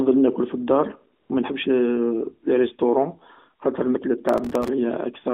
ناكل في الدار منحبش لي ريسطورون خاطر الماكلة تاع الدار هي أكثر